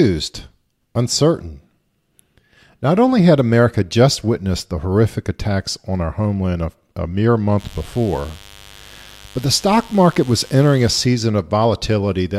uncertain. Not only had America just witnessed the horrific attacks on our homeland a, a mere month before, but the stock market was entering a season of volatility that